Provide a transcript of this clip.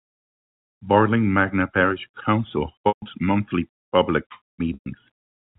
Barling Magna Parish Council holds monthly public meetings.